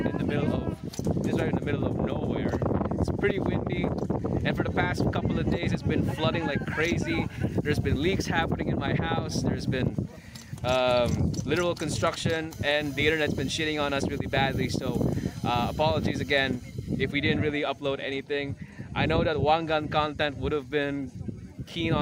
in the middle of just right in the middle of nowhere. It's pretty windy, and for the past couple of days, it's been flooding like crazy. There's been leaks happening in my house. There's been um, literal construction, and the internet's been shitting on us really badly. So uh, apologies again if we didn't really upload anything. I know that Wangan content would have been keen on